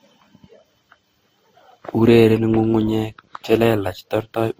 Urereni ngungunyek che lelach tortoi